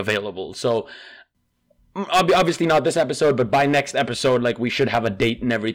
available. So mm, obviously not this episode, but by next episode, like we should have a date and everything